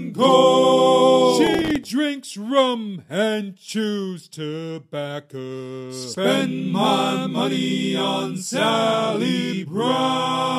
go. She drinks rum and chews tobacco. Spend my money on Sally Brown.